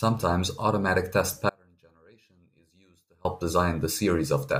Sometimes automatic test help design the series of